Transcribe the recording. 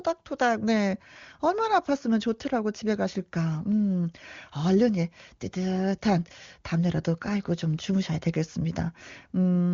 토닥토닥, 네. 얼마나 아팠으면 조퇴라고 집에 가실까. 음, 얼른, 예, 뜨뜻한 담요라도 깔고 좀 주무셔야 되겠습니다. 음,